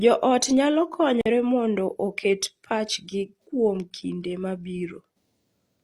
Jo ot nyalo konyore mondo oket pachgi kuom kinde mabiro .